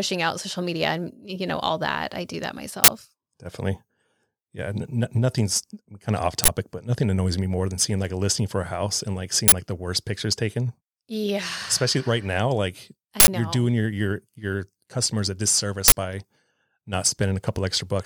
pushing out social media and you know all that, I do that myself. Definitely yeah, n- nothing's kind of off topic, but nothing annoys me more than seeing like a listing for a house and like seeing like the worst pictures taken. Yeah. Especially right now, like I know you're doing your your your customers a disservice by not spending a couple extra bucks